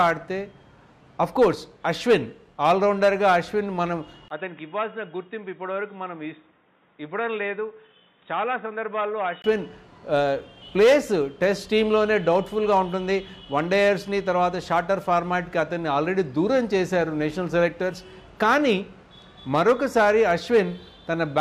ఆడితే కోర్స్ అశ్విన్ ఆల్రౌండర్గా అశ్విన్ మనం అతనికి ఇవ్వాల్సిన గుర్తింపు ఇప్పటివరకు మనం ఇవ్వడం లేదు చాలా సందర్భాల్లో అశ్విన్ ప్లేస్ టెస్ట్ టీంలోనే డౌట్ఫుల్గా ఉంటుంది వన్ డేయర్స్ని తర్వాత షార్టర్ ఫార్మాట్కి అతన్ని ఆల్రెడీ దూరం చేశారు నేషనల్ సెలెక్టర్స్ కానీ మరొకసారి అశ్విన్ తన